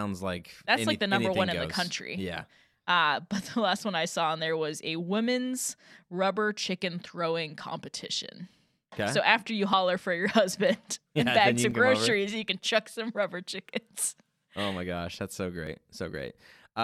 sounds like that's any, like the number one goes. in the country. Yeah. Uh, but the last one I saw in there was a women's rubber chicken throwing competition. Okay. So after you holler for your husband yeah, and bags of groceries, you can chuck some rubber chickens. Oh my gosh, that's so great, so great.